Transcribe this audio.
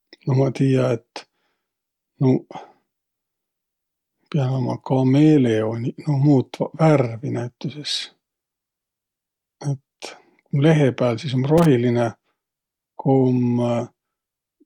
No ma tiiä, et nuuq, kiä nuuq ummaq, kameeleoniq, nuuq muutvaq värmi näütüses. Et lehe pääl, sis um rohilinõ, ku um